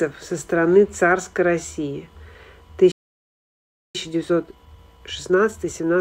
со стороны царской России 1916-17